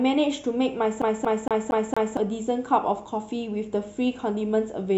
managed to make myself a decent cup of coffee with the free condiments